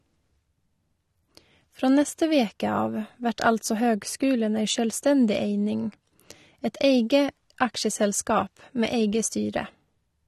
Frå neste veke av vert altså høgskulen ei sjølvstendig eining, eit eige aksjeselskap med eige styre.